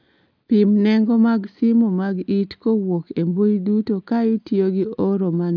Pim nengo mag simu mag it kowuok e mbui duto ka itiyo gi oro ma